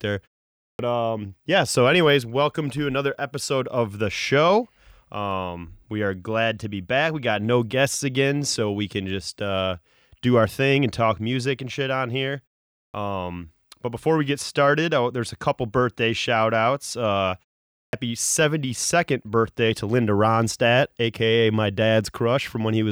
there but um, yeah so anyways welcome to another episode of the show um, we are glad to be back we got no guests again so we can just uh, do our thing and talk music and shit on here. Um, but before we get started, oh, there's a couple birthday shout outs. Uh, happy 72nd birthday to Linda Ronstadt, aka my dad's crush from when he was